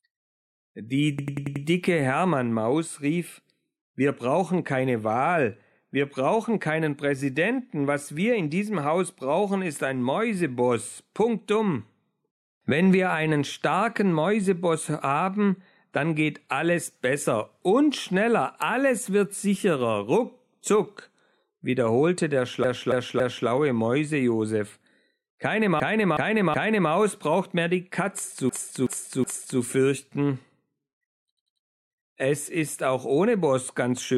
Die dicke Hermannmaus rief, wir brauchen keine Wahl, wir brauchen keinen Präsidenten, was wir in diesem Haus brauchen, ist ein Mäuseboss, punktum. Wenn wir einen starken Mäuseboss haben, dann geht alles besser und schneller, alles wird sicherer, ruckzuck, wiederholte der schlaue Mäuse Josef. Keine Maus braucht mehr die Katz zu fürchten. Es ist auch ohne Boss ganz schön